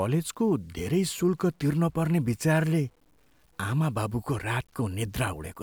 कलेजको धेरै शुल्क तिर्ने पर्ने विचारले आमाबाबुको रातको निन्द्रा उडेको